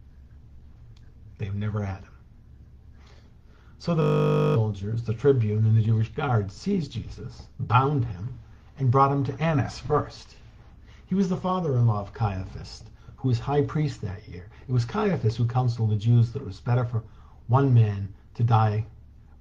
they've never had him. So the soldiers, the tribune, and the Jewish guard seized Jesus, bound him, and brought him to Annas first. He was the father in law of Caiaphas, who was high priest that year. It was Caiaphas who counseled the Jews that it was better for one man to die